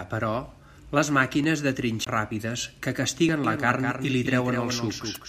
però, les màquines de trinxar ràpides que castiguen la carn i li treuen els sucs.